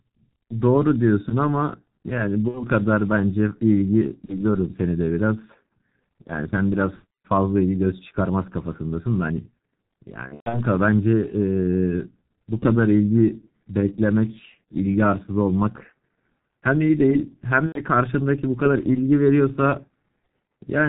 Doğru diyorsun ama yani kadar bence ilgi biliyorum seni de biraz. Yani sen biraz fazla ilgi göz çıkarmaz kafasındasın da hani Yani kanka bence e, bu kadar ilgi beklemek, ilgi arsız olmak hem iyi değil hem karşındaki bu kadar ilgi veriyorsa yani